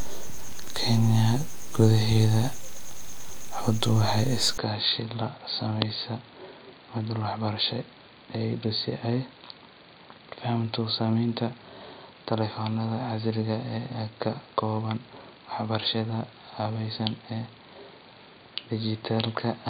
Kenya gudaheeda, xuddu waxay iskaashi la samaysay madal waxbarasho EIDU si ay u fahamto saamaynta taleefannada casriga ah ee ka kooban waxbarashada habaysan ee dhijitaalka